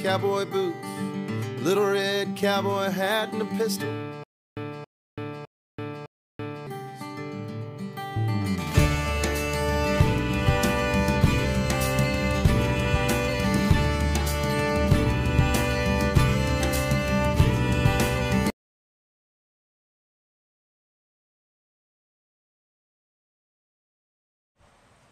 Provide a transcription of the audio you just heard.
cowboy boots, little red cowboy hat, and a pistol